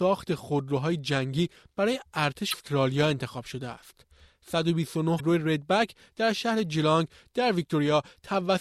ساخت خودروهای جنگی برای ارتش استرالیا انتخاب شده است. 129 خودروی ردبک در شهر جیلانگ در ویکتوریا توسط